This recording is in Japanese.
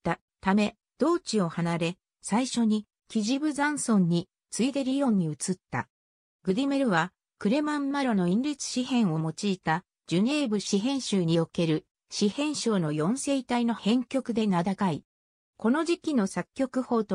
たため、同地を離れ、最初にキジブザンソンに、ついでリヨンに移った。グディメルは、クレマンマロの隠立詩編を用いた、ジュネーブ詩編集における、詩編賞の四世帯の編曲で名高い。この時期の作曲法と